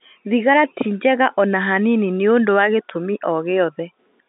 Thigara ti njega o na hanini nĩ ũndũ wa gĩtũmi o gĩothe